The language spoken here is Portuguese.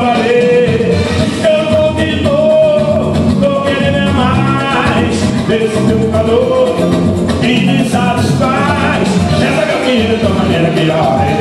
valer desse teu calor que me satisfaz. Essa caminha de é tua maneira que a hora ainda